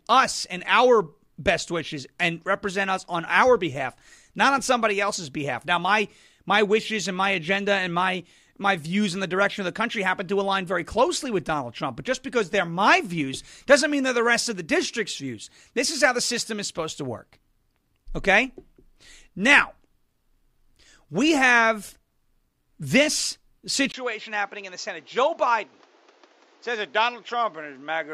us and our best wishes and represent us on our behalf, not on somebody else's behalf. Now, my my wishes and my agenda and my my views in the direction of the country happen to align very closely with Donald Trump. But just because they're my views doesn't mean they're the rest of the district's views. This is how the system is supposed to work. Okay? Now, we have this situation happening in the Senate. Joe Biden says that Donald Trump and his MAGA